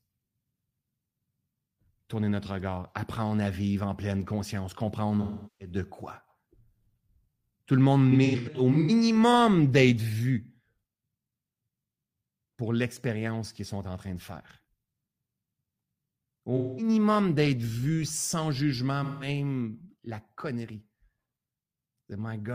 Tourner notre regard, apprendre à vivre en pleine conscience, comprendre de quoi. Tout le monde mérite au minimum d'être vu pour l'expérience qu'ils sont en train de faire. Au minimum d'être vu sans jugement, même la connerie. my